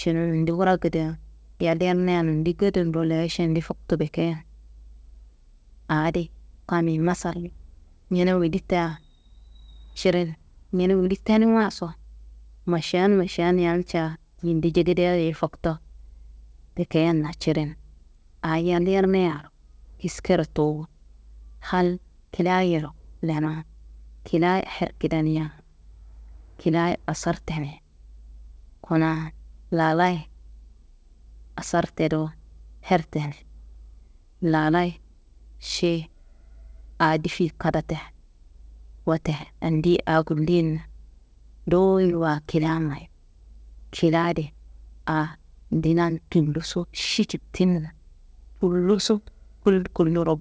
cunu nondi wura gedea yal yernean nondi gedendo leya šendi fokta bikeya, aa adin kammi masallo ñene wori tea cirin, ñene wori tenuwaso, mašan mašan yalnca minde jegedeyaye fokto bikeyenna cirin, aa yal yerneya kiskero towo, hal kiliayero lenowo, kilia her kidaniya, kiliayi asar teni. Kuna lalayi asar te dowo, her teni, lalayi šiyi aa difi kada te. Wote andiyi aa gulluyenna nduwuyi wayi kilia mayi, kilia di, aa dinan tulloso ši cittinna tulloso kul kulloro